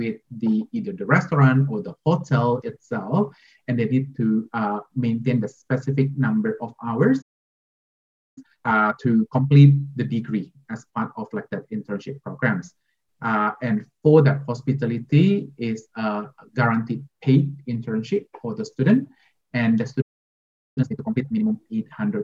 the either the restaurant or the hotel itself, and they need to uh, maintain the specific number of hours uh, to complete the degree as part of like that internship programs. Uh, and for that hospitality is a guaranteed paid internship for the student. And the students need to complete minimum 800